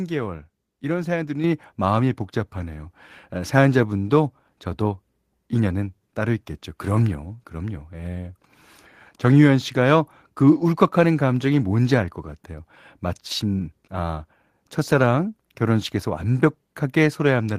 3개월. 이런 사연들이 마음이 복잡하네요. 사연자분도 저도 인연은 따로 있겠죠. 그럼요. 그럼요. 예. 정유현 씨가요, 그 울컥하는 감정이 뭔지 알 것 같아요. 마침, 아, 첫사랑 결혼식에서 완벽 행복하게 소라야 함나